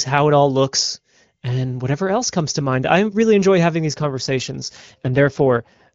how it all looks, and whatever else comes to mind. I really enjoy having these conversations, and therefore